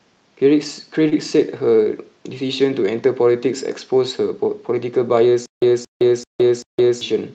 critics said her decision to enter politics exposed her political bias opposition